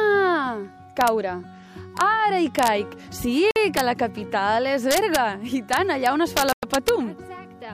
Ah, caure. Ara hi caic. Sí, que la capital és Berga. I tant, allà on es fa la patum. Exacte.